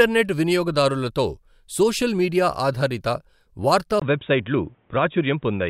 Internet వినియోగదారులతో, social media ఆధారిత వార్తా వెబ్ సైట్లు ప్రాచుర్యం పొందాయి.